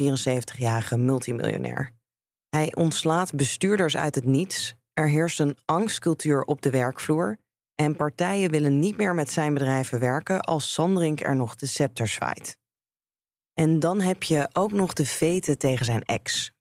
74-jarige multimiljonair. Hij ontslaat bestuurders uit het niets, er heerst een angstcultuur op de werkvloer en partijen willen niet meer met zijn bedrijven werken als Sandring er nog de scepter zwaait. En dan heb je ook nog de veten tegen zijn ex,